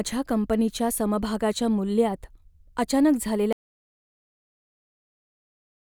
माझ्या कंपनीच्या समभागाच्या मूल्यात अचानक झालेल्या